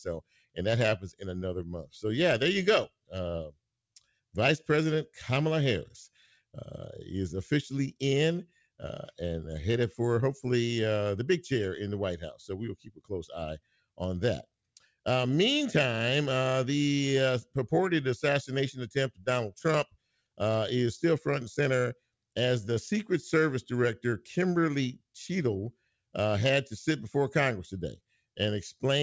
So, and that happens in another month. So, yeah, there you go. Uh, Vice President Kamala Harris uh, is officially in uh, and headed for hopefully uh, the big chair in the White House. So, we will keep a close eye on that. Uh, meantime, uh, the purported assassination attempt of Donald Trump is still front and center as the Secret Service Director Kimberly Cheatle uh, had to sit before Congress today and explained